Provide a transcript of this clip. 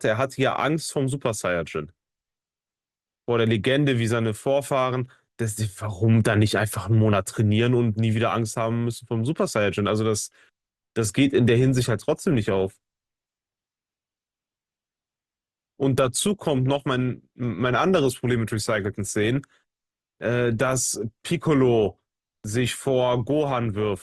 Er hatte ja Angst vom Super Saiyajin, vor der Legende wie seine Vorfahren. Das, warum dann nicht einfach einen Monat trainieren und nie wieder Angst haben müssen vom Super Saiyajin? Also das, das geht in der Hinsicht halt trotzdem nicht auf. Und dazu kommt noch mein, mein anderes Problem mit recycelten Szenen. äh, dass Piccolo sich vor Gohan wirft,